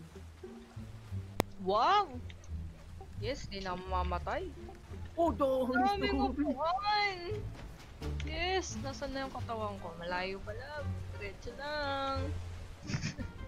Wow! Yes, di na mamamatay. Oh, dog! Maraming upuan! Yes! Nasaan na yung katawan ko? Malayo pala. Diretso lang.